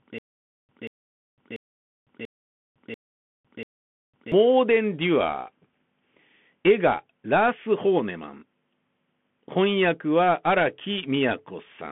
モーデン・デュアー絵がラース・ホーネマン翻訳は荒木都さ